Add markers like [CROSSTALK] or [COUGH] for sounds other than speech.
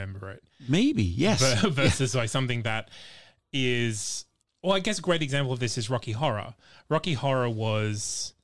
remember it. Maybe, yes. [LAUGHS] Versus yeah. like something that is, well, I guess a great example of this is Rocky Horror. Rocky Horror was